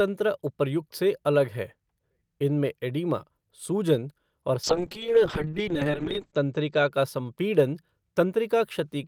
तंत्र उपर्युक्त से अलग है, इनमे एडिमा सूजन और संकीर्ण हड्डी नहर में तंत्रिका का संपीड़न तंत्रिका क्षति